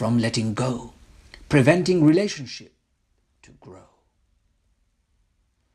from letting go, preventing relationship to grow.